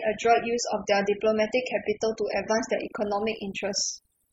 adroit use of their diplomatic capital to advance their economic interests